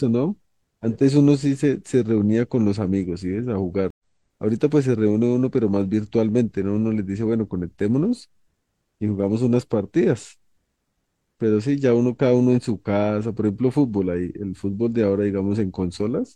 ¿no? Antes uno sí se, se reunía con los amigos, ¿sí ves? A jugar. Ahorita pues se reúne uno, pero más virtualmente, ¿no? Uno les dice, bueno, conectémonos y jugamos unas partidas. Pero sí, ya uno, cada uno en su casa, por ejemplo, fútbol, ahí, el fútbol de ahora, digamos, en consolas,